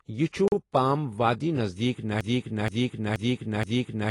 یہِ چھُ پام وادی نزدیٖک نیشنل